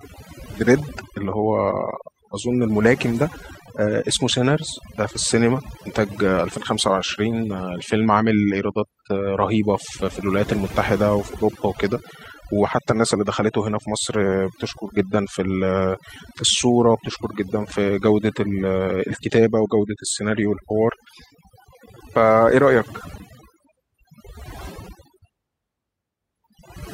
دريد اللي هو اظن الملاكم ده آه، اسمه سينرز ده في السينما انتاج آه، 2025 آه، الفيلم عامل ايرادات آه، رهيبه في في الولايات المتحده وفي اوروبا وكده وحتى الناس اللي دخلته هنا في مصر آه، بتشكر جدا في ال- في الصوره بتشكر جدا في جوده ال- آه، الكتابه وجوده السيناريو والحوار فايه رايك